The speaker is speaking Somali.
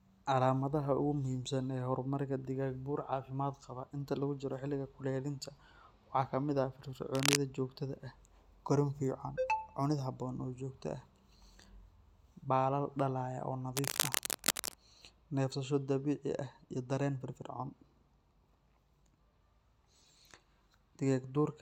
Calamadaha ugu muhiimsan ee horumarka digaagduur caafimaad qaba inta lagu jiro xiliga kulaylinta waxaa ka mid ah firfircoonida joogtada ah, korriin fiican, cunid habboon oo joogto ah, baalal dhalaalaya oo nadiif ah, neefsasho dabiici ah, iyo dareen firfircoon. Digaagduurka